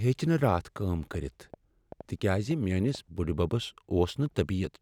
ہیٚچ نہٕ راتھ کٲم کٔرتھ تکیاز میٚٲنس بُڈِببس اوس نہٕ طبیت